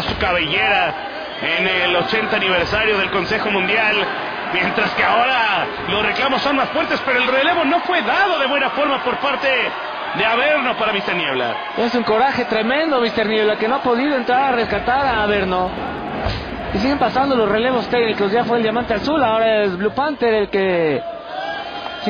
su cabellera en el 80 aniversario del Consejo Mundial, Mientras que ahora los reclamos son más fuertes, pero el relevo no fue dado de buena forma por parte de Averno para Mr. Niebla. Es un coraje tremendo, Mr. Niebla, que no ha podido entrar a rescatar a Averno. Y siguen pasando los relevos técnicos. Ya fue el Diamante Azul, ahora es Blue Panther el que